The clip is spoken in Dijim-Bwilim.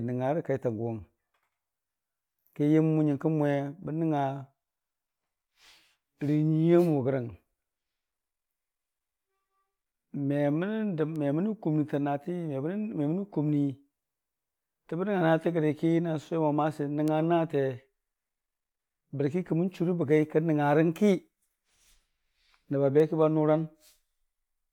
nəngngarərə kaitan gʊwʊng ki n'yəm mwe nyəraki bən nəngnga rə nyuiiyamʊ gərəng memənə kumnii ta nati məmənə kumniitə bən nəngnga natə gəri ki na n'sʊwe momasi n'nəngnga naatee bərki kəmən durə bəgai kə nəngngarəngki nəbbabeki ba nʊran